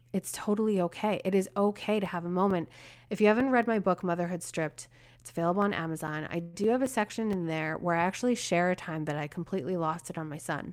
It's totally okay. It is okay to have a moment. If you haven't read my book, Motherhood Stripped, it's available on Amazon. I do have a section in there where I actually share a time that I completely lost it on my son.